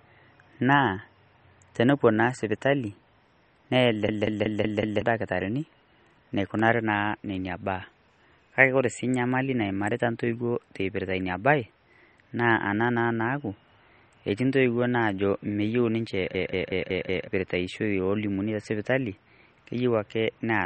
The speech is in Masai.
naa tenopoo na sipitali neleseaki ildaktarini neikunari naa nenia baaya. Kaki kore sii nyamali naimarita ntoiwuo teepirta enia baayi naa ana naa naaku etii ntoiwuo naajo meiyeu ninchee loipirta ishoi olimun te sipitali keiyeu ake nees